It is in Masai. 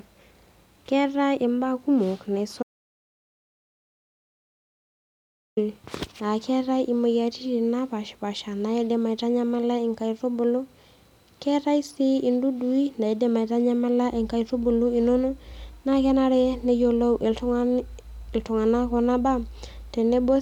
keetae mbaa kumok naisumare sukuul aa keetae emoyiaritin napashipasha naidim aitanyamala enkaitubulu keetae sii dudui naidim aitanyamala enkaitubulu enono naa kenare niyiolou iltung'ana Kuna mbaa tenebo